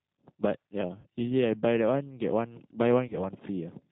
but ya usually I buy that one get one buy one one free ah